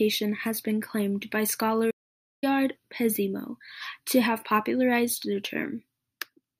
has been claimed by scholar Rudyard Pesimo to have popularized the term.